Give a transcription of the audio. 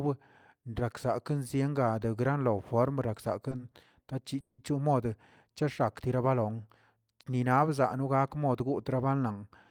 reksakꞌ siengaa adegran rofo nomerogsaken, tachicho mode chixakꞌ dirabalon, nina bzaa no gak mod gu trabalan